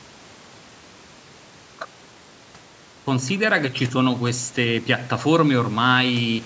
Considera che ci sono queste piattaforme ormai